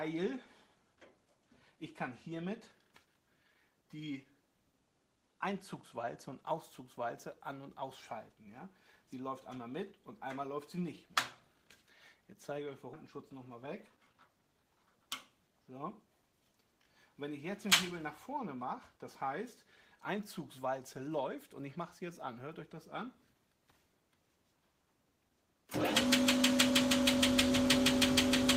weil ich kann hiermit die Einzugswalze und Auszugswalze an- und ausschalten. Ja? Sie läuft einmal mit und einmal läuft sie nicht. Jetzt zeige ich euch warum. Kantenschutz nochmal weg. So. wenn ich jetzt den Hebel nach vorne mache, das heißt, Einzugswalze läuft. Und ich mache es jetzt an. Hört euch das an.